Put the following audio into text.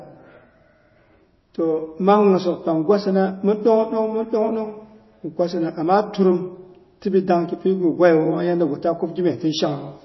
Toh mang nyisok pang gwaski mi ɗongɗong, mi ɗongɗong mi kwasina. Ama turum tibi dang kipɨigu gwayewu mang yaddagu ta kub gimyes tin shangha wu.